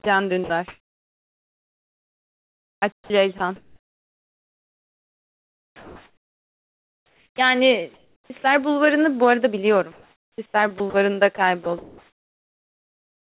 Can Dündar. Atilla İlhan. Tamam. Yani Sisler Bulvarı'nı bu arada biliyorum. Sisler Bulvarı'nda kayboldum.